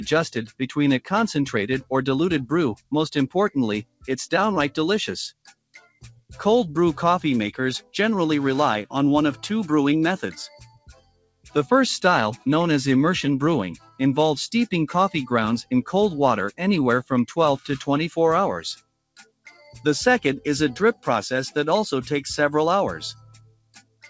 adjusted between a concentrated or diluted brew, most importantly, it's downright delicious. Cold brew coffee makers generally rely on one of two brewing methods. The first style, known as immersion brewing, involves steeping coffee grounds in cold water anywhere from 12 to 24 hours. The second is a drip process that also takes several hours.